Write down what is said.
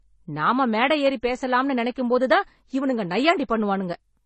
நாம மேட ஏறி பேசலாம்னு நெனைக்கும் போதுதான் இவனுங்க நைய்யாண்டி பண்ணுவானுங்க.